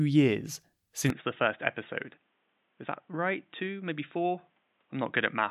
years since the first episode. Is that right? Two, maybe four? I'm not good at maths,